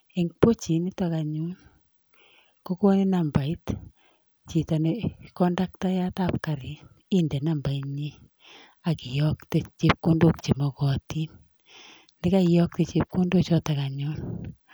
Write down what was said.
En pochi inito anyun kogonin nambait chito ne kondaktayat ab karit inde nambainyin ak iyokte chepkondok che mogotin. Ye kaiyokte chepkondok choton anyun